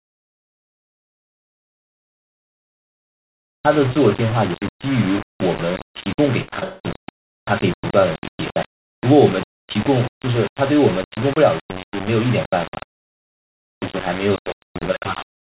它的自我进化也是基于我们提供给它的信息，它可以不断的去迭代。如果我们提供，就是它对我们提供不了的信息是没有一点办法，就是还没有从我们人的大脑，